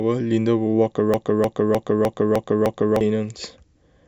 Linda would walk around maintenance